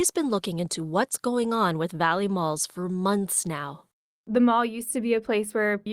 been looking into what's going on with Valley Malls for months now. The mall used to be a place where you'd